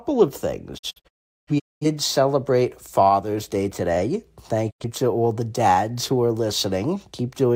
of things. We did celebrate Father's Day today. Thank to all the dads who are listening. Keep doing